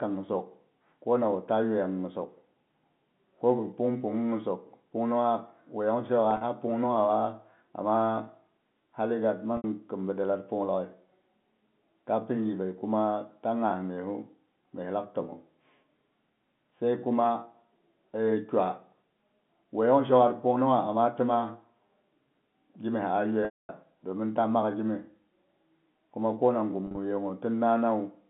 nyisok kona ta wueiya ni nyisok. koni pung pung nyisok, pung nunghak wueiyong shokgha ha pungnungha wa amma haligat mang kin bidelat pung laghai. Ta pin yibei kuma, ta ngha mehu mye lak togh. Sai kuma e kwa, woyong shokgar punung ha ama tama gimye a yueiyada. Domin ta mak gimye kuma kona gum bungh yegu tin nanawu